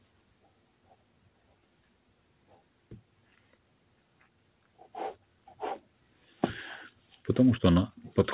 потому что она